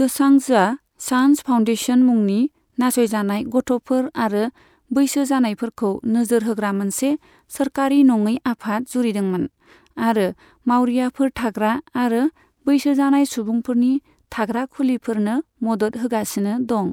दोसांझआ Saanjh foundation मुंनि नासय जानाय गथ'फोर आरो बैसो जानायफोरखौ नोजोर होग्रा मोनसे सोरखारि नङै आफाद जुरिदोंमोन, आरो मावरियाफोर थाग्रा आरो बैसो जानाय सुबुंफोरनि थाग्रा खुलिफोरनो मदद होगासिनो दं।